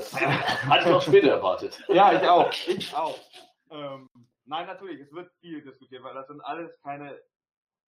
das hatte ich auch später erwartet. ja, ich auch, ich auch. Ähm, nein, natürlich, es wird viel diskutiert, weil das sind alles keine,